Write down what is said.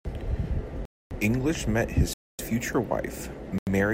English met his future wife, Mary